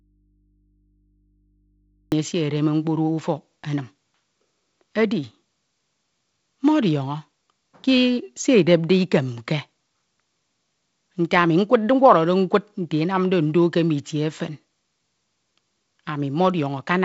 mi esidrdeme mkpoduokho ufọk enim edi modiọñọ ke se edepde ikemke nte ami mkud, nwọrọde mkud nte enamde ndo ke efen modiọñọ ke ana